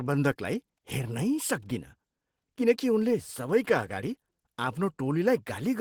प्रबन्धकलाई हेर्नै सक्दिनँ किनकि उनले सबैका अगाडि आफ्नो टोलीलाई गाली